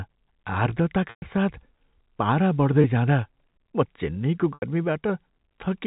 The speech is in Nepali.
आर्द्रताका साथ पारा बढ्दै जाँदा म चेन्नईको गर्मीबाट